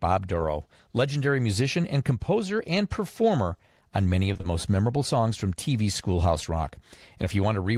Bob Dorough, legendary musician and composer and performer on many of the most memorable songs from TV Schoolhouse Rock. And if you want to